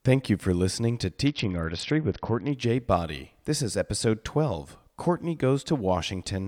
Thank you for listening to Teaching Artistry with Courtney J. Boddie. This is episode 12 Courtney Goes to Washington,